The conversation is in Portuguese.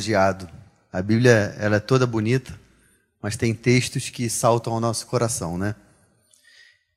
lisonjeado. A Bíblia ela é toda bonita, mas tem textos que saltam ao nosso coração, né?